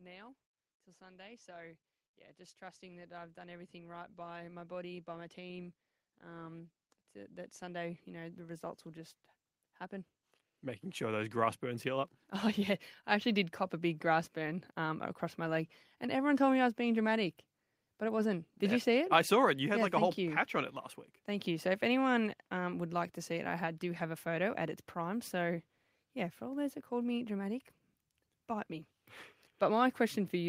now till Sunday. So yeah, just trusting that I've done everything right by my body, by my team. Um, to, that Sunday, you know, the results will just happen. Making sure those grass burns heal up. Oh yeah, I actually did cop a big grass burn um, across my leg, and everyone told me I was being dramatic but it wasn't. Did yeah. you see it? I saw it. You had yeah, like a whole you. patch on it last week. Thank you. So if anyone um, would like to see it, I had, do have a photo at its prime. So yeah, for all those that called me dramatic, bite me. But my question for